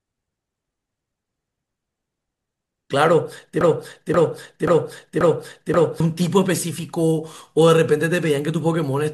Claro, te un tipo específico o de repente te pedían que tus Pokémones